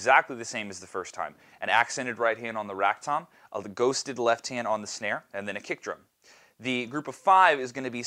exactly the same as the first time. An accented right hand on the rack tom, a ghosted left hand on the snare, and then a kick drum. The group of five is going to be